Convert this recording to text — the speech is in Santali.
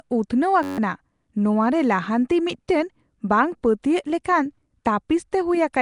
ᱩᱛᱷᱱᱟᱹᱣ ᱟᱠᱟᱱᱟ ᱾ ᱱᱚᱣᱟ ᱨᱮ ᱞᱟᱦᱟᱱᱛᱤ ᱢᱤᱫᱴᱟᱝ ᱵᱟᱝ ᱯᱟᱹᱛᱭᱟᱹᱜ ᱞᱮᱠᱟᱱ ᱛᱟᱹᱯᱤᱥᱛᱮ ᱦᱩᱭ